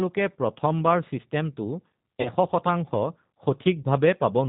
প্ৰথমবাৰ ছিষ্টেমটো ১০০% সঠিকভাৱে পাব